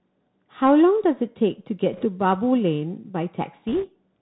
how long does it take to get to Baboo Lane by taxi